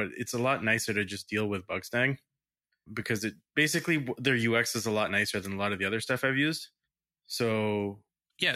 but it's a lot nicer to just deal with Bugsnag because it basically their UX is a lot nicer than a lot of the other stuff I've used. So yeah.